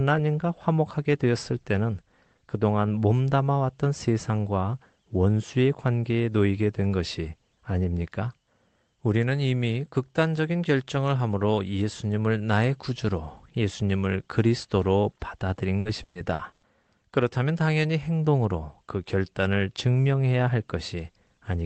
하나님과 화목하게 되었을 때는 그동안 몸담아왔던 세상과 원수의 관계에 놓이게 된 것이 아닙니까? 우리는 이미 극단적인 결정을 함으로 예수님을 나의 구주로, 예수님을 그리스도로 받아들인 것입니다. 그렇다면 당연히 행동으로 그 결단을 증명해야 할 것이